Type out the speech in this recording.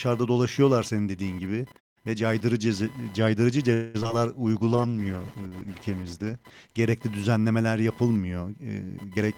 dışarıda dolaşıyorlar senin dediğin gibi ve caydırıcı, ceza, caydırıcı cezalar uygulanmıyor e, ülkemizde. Gerekli düzenlemeler yapılmıyor. E, gerek